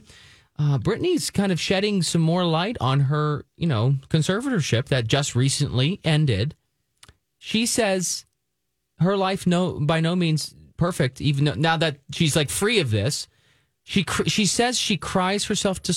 uh, Brittany's kind of shedding some more light on her, you know, conservatorship that just recently ended. She says her life no by no means perfect. Even though, now that she's like free of this, she cr- she says she cries herself to